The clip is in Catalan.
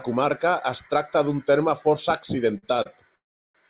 comarca, es tracta d'un terme força accidentat.